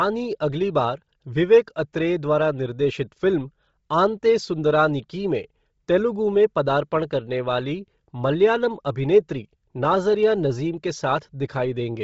नानी अगली बार विवेक अत्रेय द्वारा निर्देशित फ़िल्म आंते सुंदरानिकी में तेलुगु में पदार्पण करने वाली मलयालम अभिनेत्री नाज़रिया नज़ीम के साथ दिखाई देंगे।